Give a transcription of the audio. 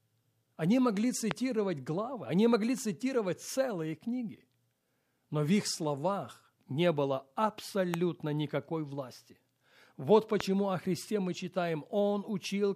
Они могли цитировать главы, они могли цитировать целые книги, но в их словах не было абсолютно никакой власти. Вот почему о Христе мы читаем «Он учил